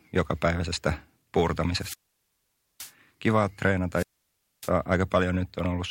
jokapäiväisestä puurtamisesta. kiva treenata tota, aika paljon nyt on ollut